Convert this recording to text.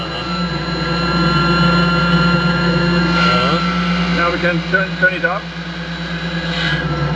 huh. can turn, turn it off?